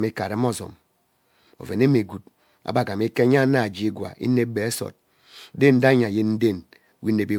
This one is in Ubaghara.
ike arem ozom ovenem gwood ebe gham ike enya ano agee igwaa inep be esot den ranye ayen den we inevi